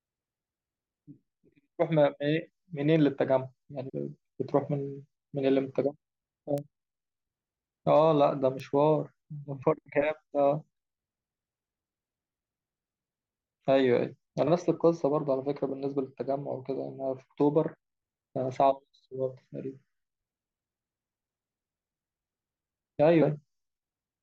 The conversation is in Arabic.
تروح م- إيه؟ منين للتجمع يعني ب- بتروح من من اللي من التجمع اه آه، لا ده مشوار ده مشوار جامد اه ايوه ايوه انا نفس القصه برضه على فكره بالنسبه للتجمع وكده إن انا في اكتوبر آه، ساعه ونص برضه تقريبا ايوه ايوه